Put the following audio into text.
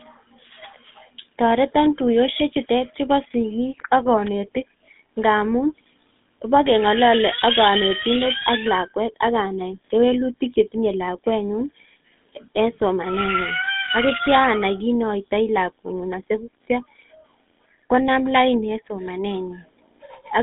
Toreton tuiyosiek chutet chubo sigik ak konetik ngmun ibokeng'olole ak konetindet ak lakwet ak anai kewelutik che tinye lakwenyun en somanenyin, ak kityo anai kit ne oitoi lakwenyun asikityo konam lain en somanenyun. Ak